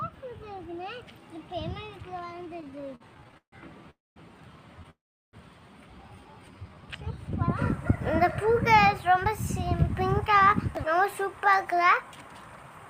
இருக்குன்னா இப்போ என்ன வீட்டில் வளர்ந்தது இந்த பூக்கள் ரொம்ப பிங்காக ரொம்ப சூப்பராக இருக்குதா